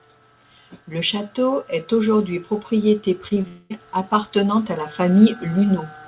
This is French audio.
Le château est aujourd'hui propriété privée appartenant à la famille Luneau.